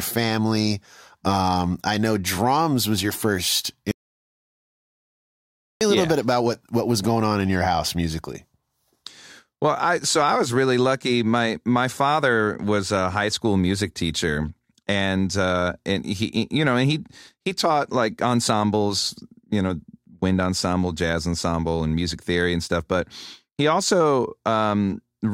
family. Um, I know drums was your first a little yeah. bit about what what was going on in your house musically. Well, I so I was really lucky. My my father was a high school music teacher, and uh, and he you know and he he taught like ensembles, you know, wind ensemble, jazz ensemble, and music theory and stuff. But he also um,